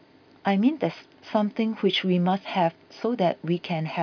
I mean that's something which we must have so that we can have